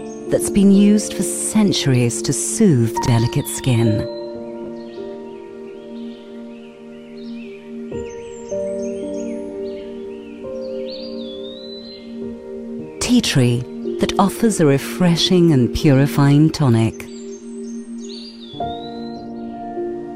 that's been used for centuries to soothe delicate skin. Tea tree that offers a refreshing and purifying tonic.